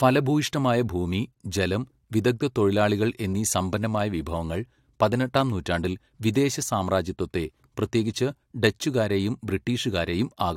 ഫലഭൂയിഷ്ഠമായ ഭൂമി, ജലം, വിദഗ്ധ തൊഴിലാളികൾ എന്നീ സമ്പന്നമായ വിഭവങ്ങൾ പതിനെട്ടാം നൂറ്റാണ്ടിൽ വിദേശ സാമ്രാജ്യത്വത്തെ, പ്രത്യേകിച്ച് ഡച്ചുകാരെയും ബ്രിട്ടീഷുകാരെയും